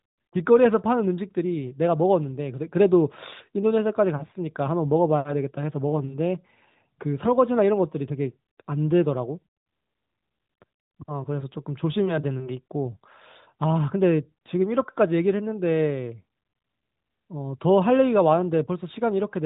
길거리에서 파는 음식들이 내가 먹었는데 그래, 그래도 인도네시아까지 갔으니까 한번 먹어봐야 되겠다 해서 먹었는데 그 설거지나 이런 것들이 되게 안 되더라고. 어, 그래서 조금 조심해야 되는 게 있고. 아, 근데 지금 이렇게까지 얘기를 했는데 어, 더 할 얘기가 많은데 벌써 시간이 이렇게